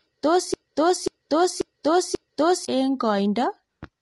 tos eng' koindo?